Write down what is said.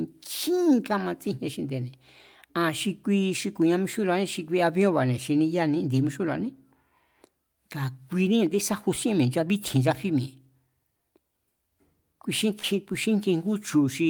nkjín kamatsíjien xinde̱ne̱, aa̱n xi ku̱nia mixúnra̱anée̱ xi avíónba̱ne̱ xi ni'ya ni̱ndi̱ mixúnra̱anné nga kuiní a̱ndé sájusíén mi̱e̱ nchabítji̱e̱n nchafí mi̱e̱, kui xínkjin ngú chu̱ xi